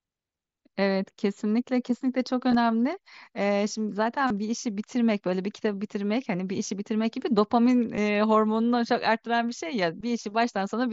Evet kesinlikle kesinlikle çok önemli. Ee, şimdi zaten bir işi bitirmek böyle bir kitabı bitirmek hani bir işi bitirmek gibi dopamin e, hormonunu çok arttıran bir şey ya bir işi baştan sona